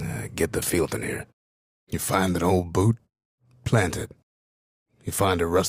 I get the feeling something here. You find an old boot? Plant it. You find a rusty